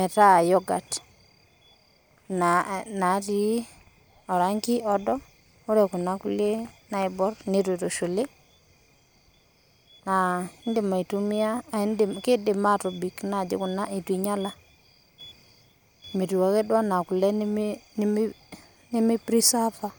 metaa yoghurt natii orangi odo, ore kuna inkule naibuorr netu aitushuli naa iindim aitumiyia keidim aatobik naaji kuna eitu einyala, metiu ake duo anaa kule nemeiprisaava.